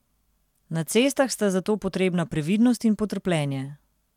Na cestah sta zato potrebna previdnost in potrpljenje.